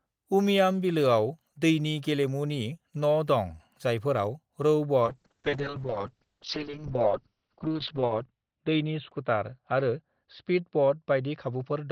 "उमियाम बिलोयाव दैनि गेलेमुनि न' दं जायफोराव रौ boat, paddle boat, sailing boat, cruise boat, दैनि स्कुटार आरो स्पिद ब'ट बायदि खाबुफोर